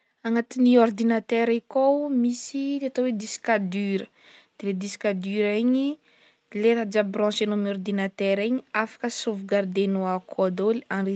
Agnatin'ny ordinatera io akao misy atao hoe disque dur, de le disque dur igny le raha jiaby branchegnao amy ordinatera afaka sauvegardenao akao daholo